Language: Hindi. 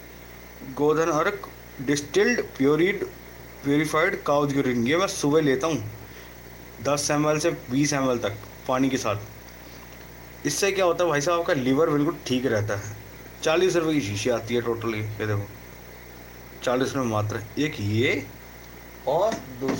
गोधन अर्क डिस्टिल्ड प्योरिड प्योरीफाइड काउज यूरिन ये मैं सुबह लेता हूँ दस एम से बीस एम तक पानी के साथ इससे क्या होता है भाई साहब आपका लीवर बिल्कुल ठीक रहता है चालीस रुपये की शीशी आती है टोटल ये देखो चालीस रुपये मात्र एक ये और दूसरी